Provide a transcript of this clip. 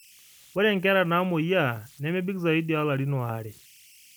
ore inkera naamoyia nemebik zaidi oolarin waare.